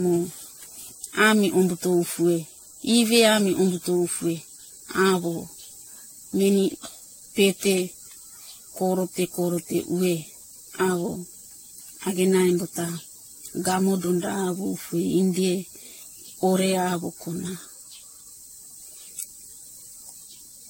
amo ami umbuto ufue ie ve ami ombuto fue avo meni pete koro be koro te ue avo agena embo ta gamo donda avo fue indie ue oro avo ko na